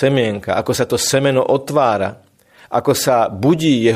semienka, ako sa to semeno otvára, ako sa budí jeho